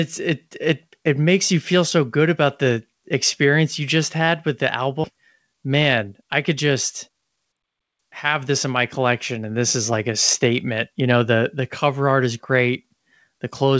it's it it it makes you feel so good about the experience you just had with the album man i could just have this in my collection and this is like a statement you know the the cover art is great the closer